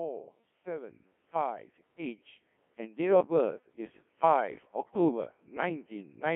four seven five H and date of birth is five October nineteen ninety